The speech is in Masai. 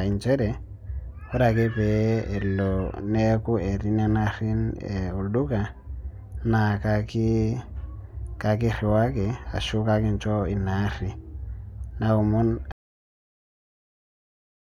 injere ore ake pee elo netii nena garin olduka naa kakiriwaki ashu naa ekinjo ina ari. Naomon